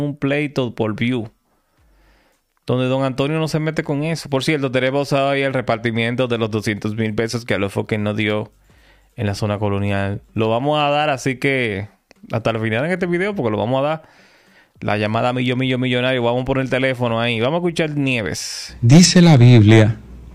un pleito por view. Donde don Antonio no se mete con eso. Por cierto, tenemos ahí el repartimiento de los 200 mil pesos que los que no dio en la zona colonial. Lo vamos a dar, así que hasta el final en este video, porque lo vamos a dar. La llamada millón, millón, millonario. Vamos a poner el teléfono ahí. Vamos a escuchar Nieves. Dice la Biblia.